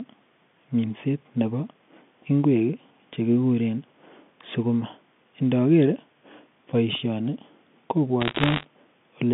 minset nebo ngwek che kiguren sukuma, indoger boisioni kobwotwon ole